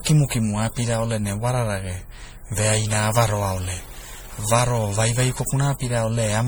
kimukimu a apira ole ne wara rage, veaina a varoa ole, varo vaivai kapuna a apira ole